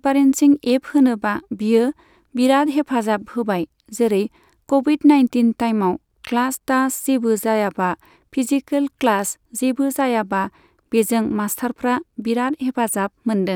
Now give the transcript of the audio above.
Conferencing app होनोबा बियो बिराद हेफाजाब होबाय जेरै क'विड नाइनटिन टाइमाव क्लास थास जेबो जायाबा फिजिकेल क्लास जेबो जायाबा बेजों मासथारफ्रा बिराद हेफाजाब मोनदों।